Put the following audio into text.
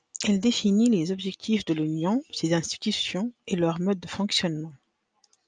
Elle définit les objectifs de l'Union, ses institutions et leur mode de fonctionnement.